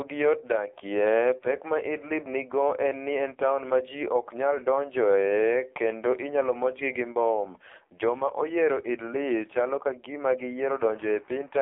yot dakie. "Pek ma Idlib nigo en ni en taon ma ji ok nyal donjoe kendo inyalo monjgi gi mbom. " "Joma oyiero Idlib chalo ka gima giyiero donjo e piny